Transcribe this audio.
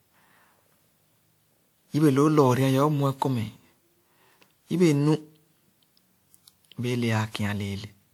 Yibé lóó lɔɔré-ayia õ muekɔ meŋ, yibenu béé le-ãã kia lééle.